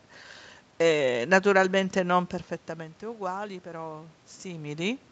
eh, naturalmente non perfettamente uguali, però simili.